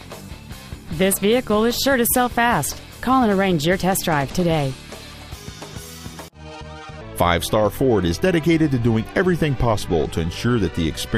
This vehicle is sure to sell fast. Call and arrange your test drive today. Five Star Ford is dedicated to doing everything possible to ensure that the